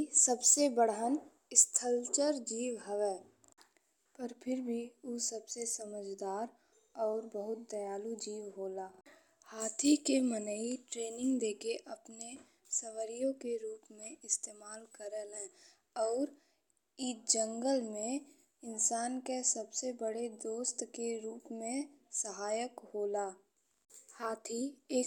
सबसे बढ़हन स्थलचर जीव हवे, पर फिर भी उ सबसे समझदार और दयालु जीव होला। हाथी के माने ट्रेनिंग देके अपने सवारीयो के रूप में इस्तेमाल करेला और ई जंगल में इंसान के सबसे बड़े दोस्त के रूप में सहायक होला। हाथी एक